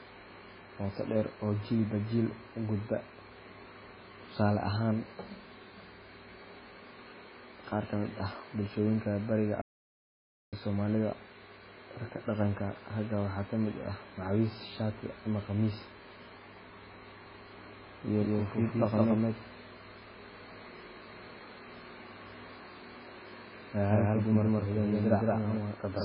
qoto dheer oo jiilba jiil u gudba. Tusaale ahaan, qaar ka mid ah bulshooyinka Bariga sida Soomaalida, dharka dhaqanka ragga waxaa ka mid ah macawis, shaati ama khamiis, iyo koofiyad dhaqameed, halka dumarku xidhaan dirac ama garbasaar.